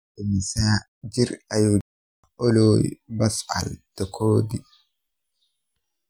Immisa jir ayuu Olly Pascal Tokodi?